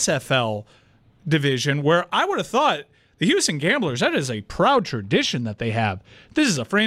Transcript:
USFL division, where I would have thought the Houston Gamblers, that is a proud tradition that they have. This is a